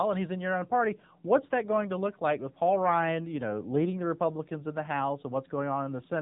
and he's in your own party. What's that going to look like with Paul Ryan, you know, leading the Republicans in the House and what's going on in the Senate?